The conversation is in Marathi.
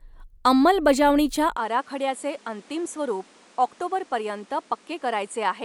अंमलबजावणीच्या आराखड्याचे अंतीम स्वरूप ऑक्टोबरपर्यंत पक्के करायचे आहे.